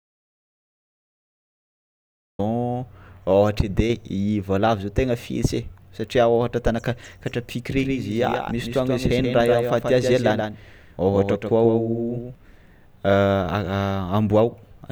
intelligent ôhatra edy ai i voalavo zao tegna fetsy e satria ôhatra atanao ka- katrapiky regny izy ah, misy fotoagna izy hainy raha ahafaty azy ialany, ôhatra koa o amboao